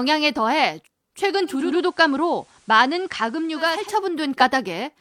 영향에 더해 최근 조류 독감으로 많은 가금류가 살처분된 까닭에